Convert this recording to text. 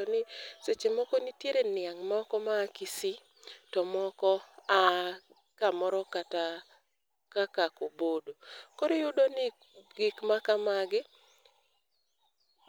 ni sechemoko nitiere niang' moko ma a Kisii, to moko a kamoro kata kaka Kobodo. Kor iyudo ni gikma kamagi,